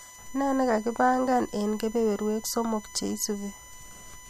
Ne nekakipangan eng kebeberwek somok cheisupi?